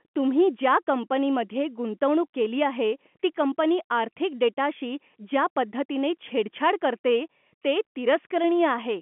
तुम्ही ज्या कंपनीमध्ये गुंतवणूक केली आहे ती कंपनी आर्थिक डेटाशी ज्या पद्धतीने छेडछाड करते ते तिरस्करणीय आहे.